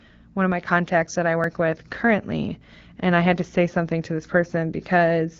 one of my contacts that I work with currently, and I had to say something to this person because